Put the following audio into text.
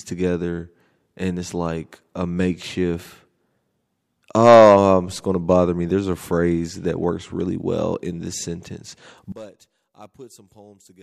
together? and it's like a makeshift. Oh, um, it's going to bother me. There's a phrase that works really well in this sentence. But I put some poems